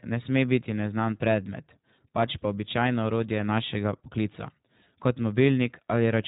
ne sme biti neznan predmet, pač pa običajno orodje našega poklica, kot mobilnik ali